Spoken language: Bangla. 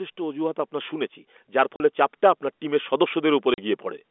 যথেষ্ট অজুহাত আপনার শুনেছি যার ফলে চাপটা আপনার টিমের সদস্যদের উপরে গিয়ে পড়ে!